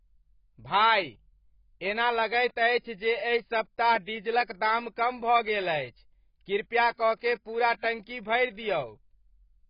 भाई, एना लगैत अछि जे एहि सप्ताह डीजलक दाम कम भऽ गेल अछि। कृपा क के पूरा टंकी भरि दियौ।